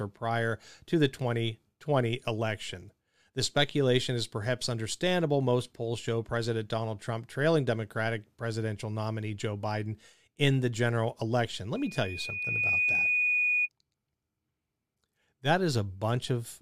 her prior to the 2020 election. The speculation is perhaps understandable. Most polls show President Donald Trump trailing Democratic presidential nominee Joe Biden in the general election. Let me tell you something about that. That is a bunch of